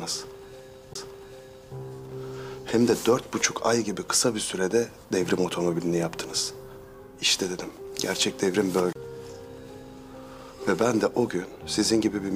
Hem de dört buçuk ay gibi kısa bir sürede devrim otomobilini yaptınız. İşte dedim, gerçek devrim böyle Ve ben de o gün sizin gibi bir